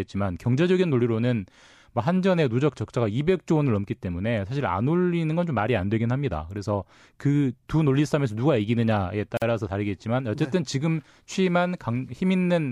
되겠지만 경제적인 논리로는 뭐 한전의 누적 적자가 200조 원을 넘기 때문에 사실 안 올리는 건 좀 말이 안 되긴 합니다. 그래서 그 두 논리 싸움에서 누가 이기느냐에 따라서 다르겠지만 어쨌든 네. 지금 취임한 강, 힘 있는